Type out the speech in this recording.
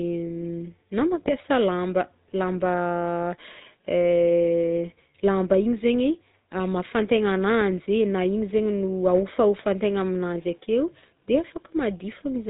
hady tsara de ampandalovigny